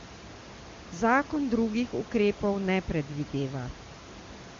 Zakon drugih ukrepov ne predvideva.